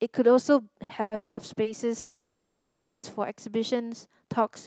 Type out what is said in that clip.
it could also have spaces for exhibitions talks